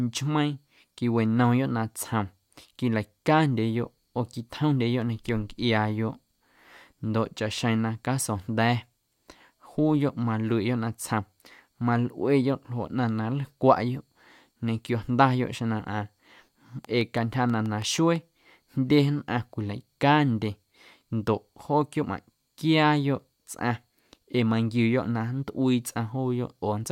nchmeiiⁿ quiwanomyoꞌ natsjom quilacaandyeyoꞌ oo quitjomndyeyoꞌ ñequio ncꞌiaayoꞌ ndoꞌ chaꞌxjeⁿ na casojnda̱a̱ juuyoꞌ maluiꞌyoꞌ natsjom malꞌueyoꞌ ljoꞌ ꞌnaⁿ na nlcwaꞌyoꞌ ñequio jndayoꞌ xeⁿ na ꞌaaⁿ ee cantyja na naxuee jndye nnꞌaⁿ cwileicaandye ndoꞌ joo quiooꞌmꞌaⁿꞌ quiaayoꞌ tsꞌaⁿ ee manquiuyoꞌ na nntꞌuii tsꞌaⁿ jooyoꞌ oo